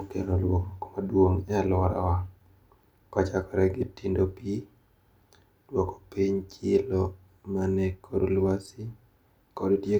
kelo lokruok maduong` e aluorawa. Kochakore gi tindo pii, duoko piny chilo mane kor lwasi kod tieko